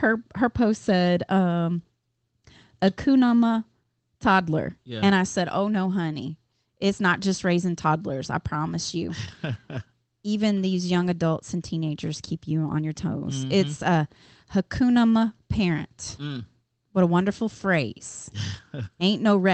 her her post said um, a kunama toddler, yeah. and I said, "Oh no, honey, it's not just raising toddlers. I promise you." Even these young adults and teenagers keep you on your toes. Mm-hmm. It's a hakunama parent. Mm. What a wonderful phrase. Ain't no